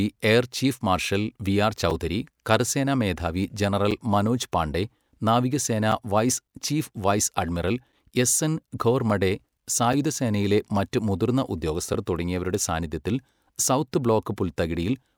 air chief marshal V R Chaudhari, കരസേനാ മേധാവി general Manoj Pande, നാവികസേനാ vice chief vice admiral S N Ghormade സായുധ സേനയിലെ മറ്റ് മുതിർന്ന ഉദ്യോഗസ്ഥർ തുടങ്ങിയവരുടെ സാന്നിധ്യത്തിൽ സൗത്ത് ബ്ലോക്ക് പുൽത്തകിടിയിൽ